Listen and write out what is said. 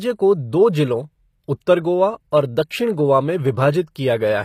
को दो जिलों, उत्तर गोवा और दक्षिण गोवा में विभाजित किया गया